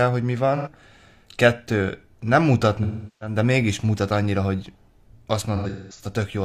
hogy mi van, kettő, nem mutat de mégis mutat annyira, hogy azt mondod, hogy azt, a tök jó